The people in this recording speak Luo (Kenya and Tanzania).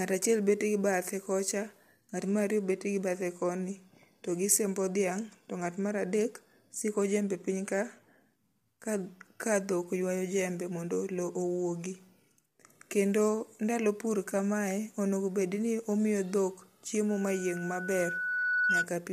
Ngáto achiel bet gi bathe kocha, to ngát mar ariyo bedo gi bathe koni, to gisembo dhiang'. To ngát mar adek siko jembe piny ka, ka ka dhok ywayo jembe mondo owuogi. Kendo ndalo pur kamae, onego bed ni omiyo dhok chiemo ma yieng' maber, nyaka pi